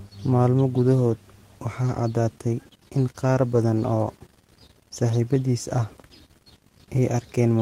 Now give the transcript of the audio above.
Maalmo gudahood waxaa caddaatay in qaar badan oo saaxiibbadiis ah ay arkeen